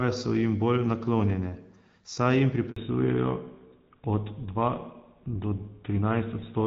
so jim bolj naklonjene, saj jim pripisujejo od dva do trinajst